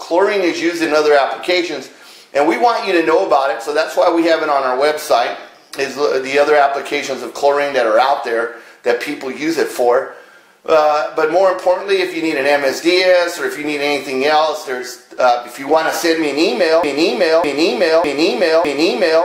Chlorine is used in other applications, and we want you to know about it, so that's why we have it on our website is the other applications of chlorine that are out there that people use it for. Uh, but more importantly, if you need an MSDS or if you need anything else, there's uh, if you want to send me an email,